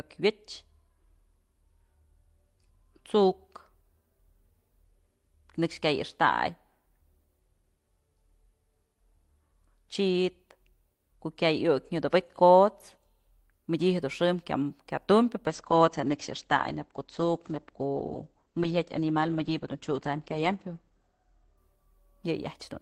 iok wëch, t'suk nëkx kyay axtay, chit ko'o kyay iukë nyadubëkyë kot's mëdyë jedun xëm kya tumpyë pues kot's je'e nëkx yaxtay neyb ko'o t'suk nëyb ko'o mëdyë jatyë animal mëdyëdun chyusam kyayampyë yëyë ajyë